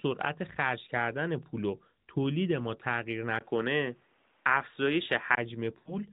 سرعت خرج کردن پول و تولید ما تغییر نکنه افزایش حجم پول